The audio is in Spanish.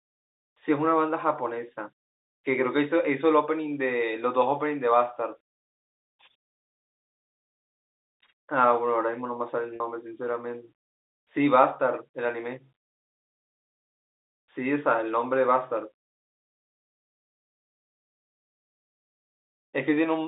Sí, es una banda japonesa que creo que hizo, hizo el opening de, los dos openings de Bastard. Ah, bueno, ahora mismo no me sale el nombre, sinceramente. Sí, Bastard, el anime. Sí, o sea, el nombre de Bastard. Es que tiene un,